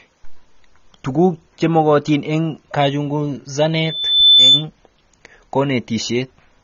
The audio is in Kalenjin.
Tuguk chemagatin eng kachunguzanet eng konetishet